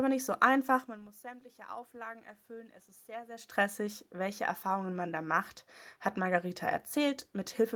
aber nicht so einfach, man muss sämtliche Auflagen erfüllen, es ist sehr, sehr stressig. Welche Erfahrungen man da macht, hat Margarita erzählt, mit Hilfe